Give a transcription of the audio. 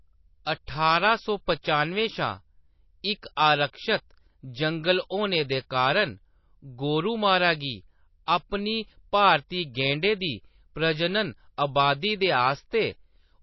ठारां सौ पचानुएं शा इक आरक्षत जंगल होने दे कारण, गोरुमारा गी अपनी भारती गैंडें दी प्रजनन अबादी दे आस्तै